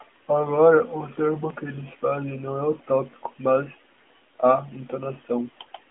Agora, o termo que eles fazem não é o tópico, mas a "entonação".